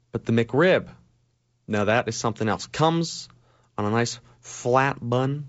But the McRib, now that is something else. Comes on a nice flat bun,